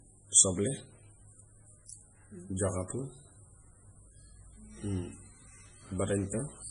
soble, jaxatu, batañta,